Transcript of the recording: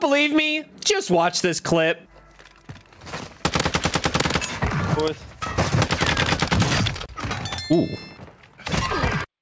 believe me, just watch this clip. Ooh.